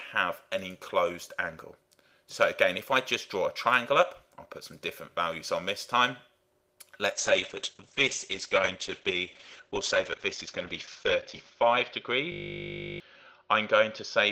have an enclosed angle. So again, if I just draw a triangle up, I'll put some different values on this time. Let's say that this is going to be, we'll say that this is going to be 35 degrees. I'm going to say